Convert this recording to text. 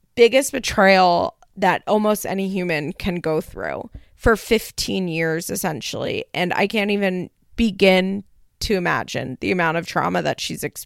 biggest betrayal that almost any human can go through for 15 years essentially and I can't even begin to imagine the amount of trauma that she's